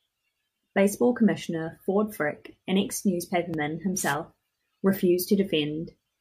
Baseball commissioner Ford Frick, an ex-newspaperman himself, refused to defend